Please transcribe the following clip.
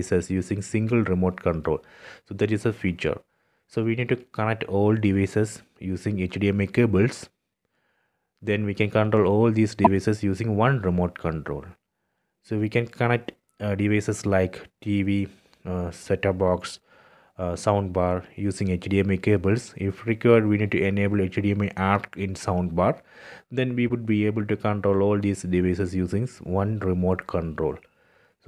devices using single remote control. So that is a feature. So we need to connect all devices using HDMI cables. Then we can control all these devices using one remote control. So we can connect uh, devices like TV, uh, set-top box, uh, sound soundbar using HDMI cables. If required, we need to enable HDMI ARC in soundbar. Then we would be able to control all these devices using one remote control.